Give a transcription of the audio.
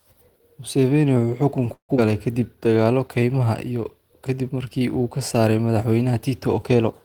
Museveni wuxuu xukunka ku galay kadib dagaallo kaymaha ah iyo kadib markii uu ka saaray madaxweynaha Tito Okello.